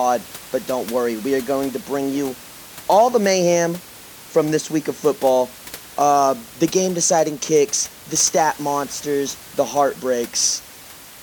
pod, but don't worry, we are going to bring you all the mayhem from this week of football uh, the game deciding kicks, the stat monsters, the heartbreaks.